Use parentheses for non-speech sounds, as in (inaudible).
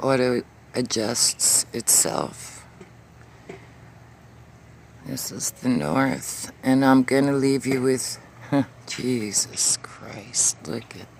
auto adjusts itself. This is the north, and I'm going to leave you with (laughs) Jesus Christ, look at